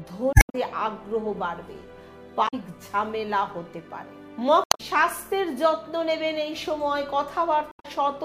ধর্মীয় আগ্রহ বাড়বে ঝামেলা হতে পারে মকর স্বাস্থ্যের যত্ন নেবেন এই সময় কথাবার্তায় সতর্ক